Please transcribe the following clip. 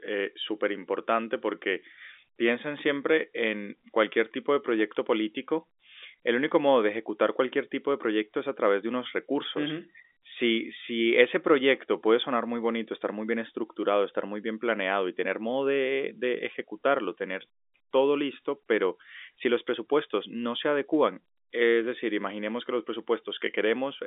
eh, súper importante porque Piensen siempre en cualquier tipo de proyecto político. El único modo de ejecutar cualquier tipo de proyecto es a través de unos recursos. si, si, ese proyecto puede sonar muy bonito, estar muy bien estructurado, estar muy bien planeado y tener modo de, ejecutarlo, tener todo listo, pero si los presupuestos no se adecúan es decir, imaginemos que los presupuestos que queremos